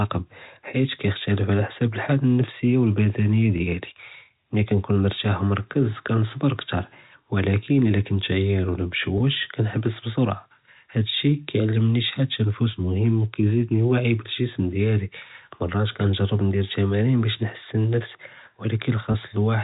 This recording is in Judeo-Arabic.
אֶל-רַקְם חִית קַיִחְתַלֵף עַל חֲשַב אַל-חَالָה אֶל-נַפְסִיָּה וְאֶל-בַּדְנִיָּה דְיַאלִי לָקִין כֻּל מַא מַאקְנְת מֶרְכַּז קַנְסְבֵּר קְתַّر וְלָקִין אִלַא קְנְת עַיַאן לוֹ מְשַׁוְש קַנְחַבֵּס בְּסְרָעָה הַאדּ שִיּוּ קַיִעְלֵמְנִי שְׁחַאל אֶת-תַּנַפּס מְהִים וְקַיִזִידְנִי וַעִי בַּגֶּסְם דְיַאלִי. מָרַאת קַנְגַ'רֵّב תַּמַארִין בַּשּׁ נְחַס בַּנַּפְס וְלָקִין חַאס אֶל-וַחַד